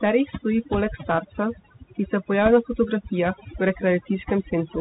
nekaterih stoji poleg starca, ki se pojavlja na fotografijah v rekreacijskem centru.